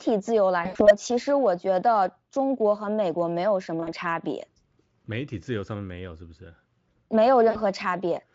体自由来说，其实我觉得中国和美国没有什么差别。媒体自由上面没有，是不是？没有任何差别。